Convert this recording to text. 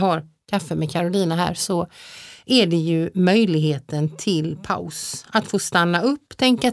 har kaffe med Karolina här så är det ju möjligheten till paus. Att få stanna upp, tänka